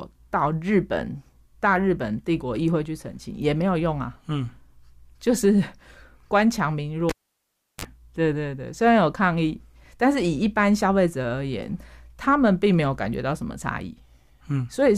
到日本大日本帝国议会去澄清，也没有用啊。嗯，就是官强民弱。对对对，虽然有抗议，但是以一般消费者而言。他们并没有感觉到什么差异，嗯，所以